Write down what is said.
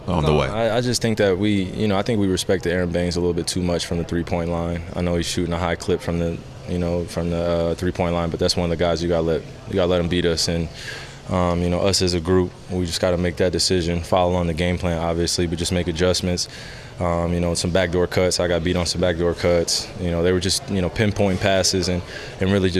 on no, the way? I, I, just think that we, you know, I think we respect the Aron Baynes a little bit too much from the three point line. I know he's shooting a high clip from the, you know, from the uh, three point line, but that's one of the guys you got to let, you got to let him beat us. And, um, you know, us as a group, we just got to make that decision, follow on the game plan, obviously, but just make adjustments. Um, you know, some backdoor cuts. I got beat on some backdoor cuts. You know, they were just, you know, pinpoint passes and, and really just